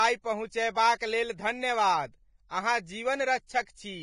पहुँचयबाक लेल धन्यवाद। अहाँ जीवन रक्षक छी।